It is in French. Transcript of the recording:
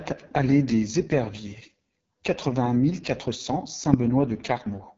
allée des Eperviers, quatre-vingt-un mille quatre cents Saint-Benoît-de-Carmaux